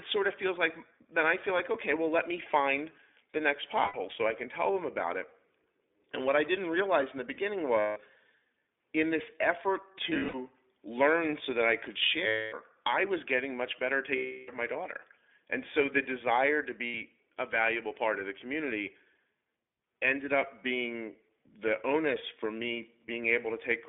sort of feels like then i feel like okay well let me find the next pothole so i can tell them about it and what i didn't realize in the beginning was in this effort to learn so that i could share i was getting much better taking my daughter and so the desire to be a valuable part of the community ended up being the onus for me being able to take